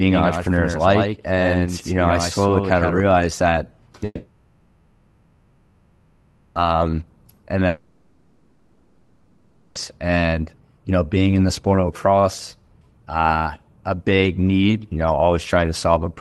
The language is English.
being an entrepreneur is like. And, you know, I slowly kind of realized that, you Um, and then and, you know, being in the sport of lacrosse, uh, a big need, you know, always trying to solve a